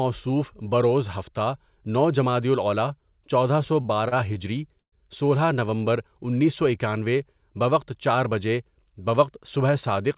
مولاناموصوف بروزہفتہ، نوجمادی الاولیٰ، چودہ سو بارہ ہجری سولہ نومبرانیس سو اکانوے بوقت چاربجےبوقت صبح صادق